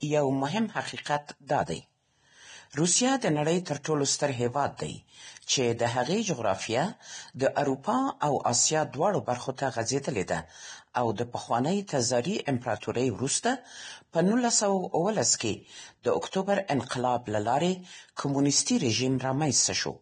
یو مهم حقیقت دا دی: روسیه د نړۍ تر ټولو ستر هېواد دی، چې د هغې جغرافیه د اروپا او آسیا دواړو برخو ته غځېدلې ده او د پخوانۍ تزاري امپراتورۍ وروسته، په نولس سوه اوه لس کې د اکتوبر انقلاب له لارې کمونیستي رژیم رامنځته شو،